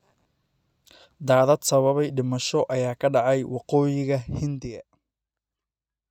Daadad sababay dhimasho ayaa ka dhacay waqooyiga Hindiya